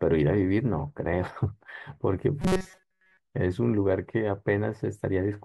pero ir a vivir no creo, porque pues es un lugar que apenas se estaría